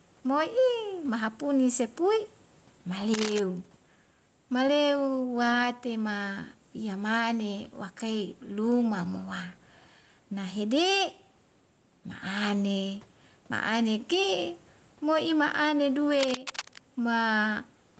moi'i mahapuni sepui maleu maleu watema iyamane wakhe luma mo'a nahede ma ane ma ane ke moi maane duwe ma